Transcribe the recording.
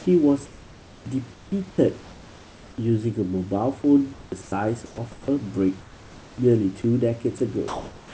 he was depicted using a mobile phone the size of a brick nearly two decades ago